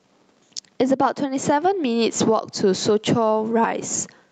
it's about twenty seven minutes' walk to Soo Chow Rise